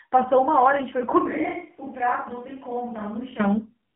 Passou uma hora, a gente foi comer o prato, não sei como, tava no chão,